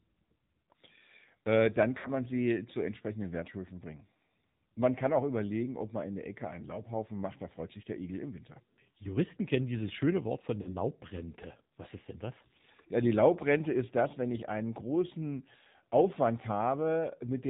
Äh, dann kann man sie zu entsprechenden Werthöfen bringen. Man kann auch überlegen, ob man in der Ecke einen Laubhaufen macht, da freut sich der Igel im Winter. Juristen kennen dieses schöne Wort von der Laubrente. Was ist denn das? Ja, die Laubrente ist das, wenn ich einen großen Aufwand habe, mit